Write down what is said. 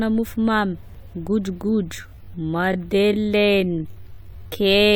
mofomamy: godrogodro, madeleine, cake,